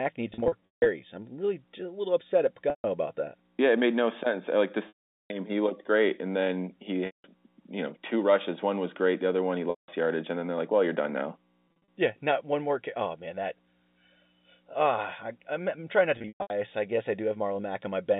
Mack needs more carries. I'm really just a little upset at Pagano about that. Yeah, it made no sense. Like to game, he looked great, and then he has you know two rushes. One was great, the other one he lost yardage, and then they're like, "Well, you're done now." Yeah, not one more. Ca- oh man, that. Uh, I, I'm, I'm trying not to be biased. I guess I do have Marlon Mack on my bench